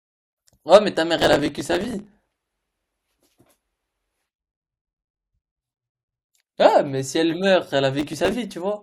Ouais, mais ta mère, elle a vécu sa vie. Ah, mais si elle meurt, elle a vécu sa vie, tu vois.